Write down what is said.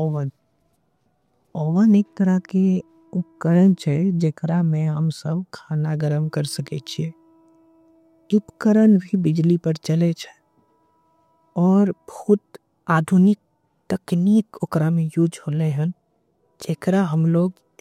आवन आवन एक तरह के उपकरण चाहिए। जेकरा में हम सब खाना गरम कर सकेचे। उपकरण भी बिजली पर चलेच है और भूद। आधुनी तकनीक उकरण में यूज़ होले है। जेकरा हम लोग